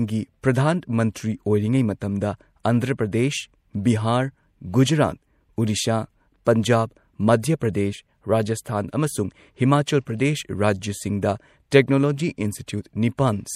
ꯁꯤꯡꯍꯒꯤ ꯄ꯭ꯔꯙꯥꯟ ꯃꯟꯇ꯭ꯔꯤ ꯑꯣꯏꯔꯤꯉꯩ ꯃꯇꯝꯗ ꯑꯟꯙ꯭ꯔ ꯄ꯭ꯔꯗꯦꯁ, ꯕꯤꯍꯥꯔ, ꯒꯨꯖꯔꯥꯠ, ꯑꯣꯔꯤꯁꯥ, ꯄꯟꯖꯥꯕ, ꯃꯙ꯭ꯌ ꯄ꯭ꯔꯗꯦꯁ, ꯔꯥꯖꯁꯊꯥꯟ, ꯑꯃꯁꯨꯡ ꯍꯤꯃꯥꯆꯜ ꯄ꯭ꯔꯗꯦꯁ ꯔꯥꯖ꯭ꯌꯁꯤꯡꯗ ꯇꯦꯛꯅꯣꯂꯣꯖꯤ ꯏꯟꯁꯇꯤꯇ꯭ꯌꯨꯠ ꯅꯤꯄꯥꯟꯁꯤꯡ